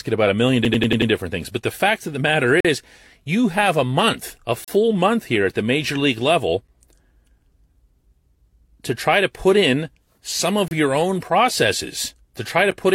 it about a million different things. But the fact of the matter is, you have a month, a full month here at the major league level to try to put in some of your own processes, to try to put